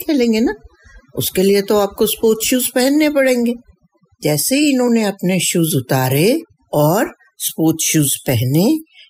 खेलेंगे ना उसके लिए तो आपको स्पोर्ट शूज पहनने पड़ेंगे जैसे ही इन्होंने अपने शूज उतारे और स्पोर्ट शूज पहने